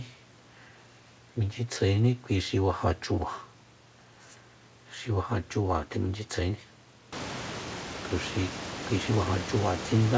minchyitsjaení-minchyitsjaení kui xi baja chuba xi baja chuba nde minchyitsjaení tuxi kui xi baja chuba tsinda